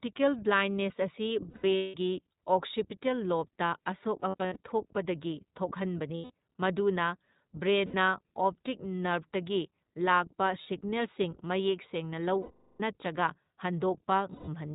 Cortical blindness ꯑꯁꯤ ꯕ꯭ꯔꯦꯟꯒꯤ occipital ꯂꯣꯕꯇ ꯑꯁꯣꯛ ꯑꯄꯟ ꯊꯣꯛꯄꯗꯒꯤ ꯊꯣꯛꯍꯟꯕꯅꯤ, ꯃꯗꯨꯅ ꯕ꯭ꯔꯦꯟꯅ ꯑꯣꯞꯇꯤꯛ ꯅꯔꯚꯇꯒꯤ ꯂꯥꯛꯄ ꯁꯤꯒꯅꯦꯜꯁꯤꯡ ꯃꯌꯦꯛ ꯁꯦꯡꯅ ꯂꯧꯕ ꯅꯠꯇ꯭ꯔꯒ ꯍꯟꯗꯣꯛꯄ ꯉꯝꯍꯟꯗꯦ꯫